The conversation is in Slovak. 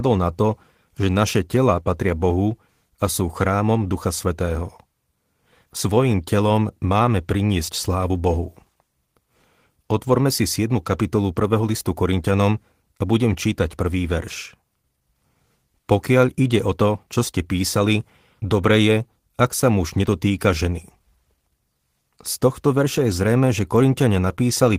na to, že naše tela patria Bohu a sú chrámom Ducha Svetého. Svojím telom máme priniesť slávu Bohu. Otvorme si 7. kapitolu 1. listu Korintianom a budem čítať prvý verš. Pokiaľ ide o to, čo ste písali, dobre je, ak sa muž nedotýka ženy. Z tohto verša je zrejme, že Korintiania napísali